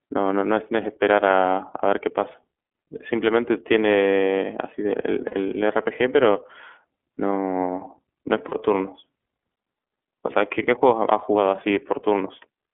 no, no, no es, no es esperar a, a ver qué pasa. Simplemente tiene así de- el, el RPG, pero no, no es por turnos. O sea, ¿qué, qué juegos has jugado así por turnos?